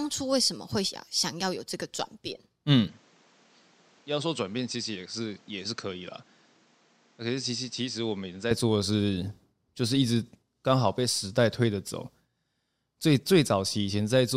初为什么会想想要有这个转变？嗯，要说转变，其实也是也是可以了，可是其实其实我们经在做的是，就是一直刚好被时代推着走。最最早期以前在做